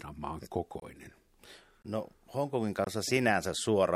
Ahvenanmaan kokoinen. No Hongkongin kanssa sinänsä suoraan